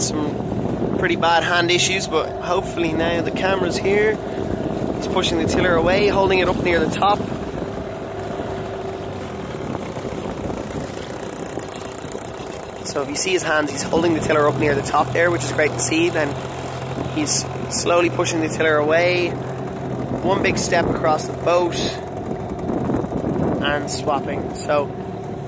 some pretty bad hand issues, but hopefully now the camera's here. It's pushing the tiller away, holding it up near the top. So if you see his hands, he's holding the tiller up near the top there, which is great to see. Then he's slowly pushing the tiller away. One big step across the boat and swapping. So